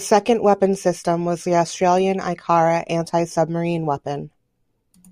second weapon system was the Australian Ikara anti-submarine weapon.